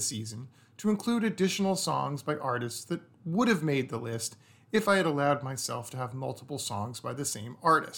season to include additional songs by artists that would have made the list if I had allowed myself to have multiple songs by the same artist.